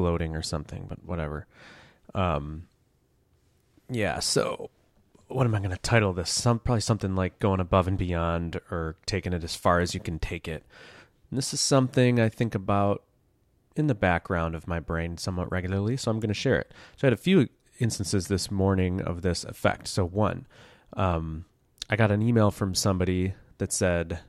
gloating or something, but whatever. Um, yeah. So, what am I gonna title this? Some probably something like going above and beyond or taking it as far as you can take it. And this is something I think about in the background of my brain somewhat regularly, so I'm gonna share it. So I had a few instances this morning of this effect. So one, um, I got an email from somebody that said